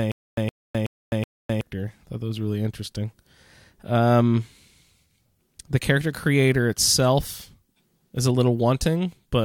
character. Thought that was really interesting. Um, the character creator itself is a little wanting, but